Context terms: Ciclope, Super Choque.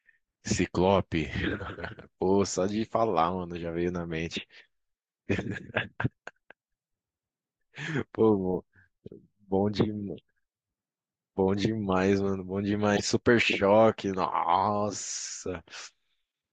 Ciclope, pô, só de falar, mano, já veio na mente. Pô, mo- bom, de, bom demais, mano, bom demais. Super Choque, nossa,